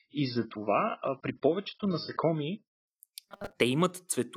И затова при повечето насекоми те имат